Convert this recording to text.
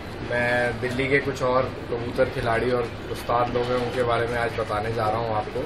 मैं दिल्ली के कुछ और कबूतर खिलाड़ी और उस्ताद लोग हैं उनके बारे में आज बताने जा रहा हूँ आपको